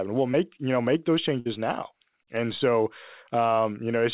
happened? Well, make, you know, make those changes now. And so, um, you know, it's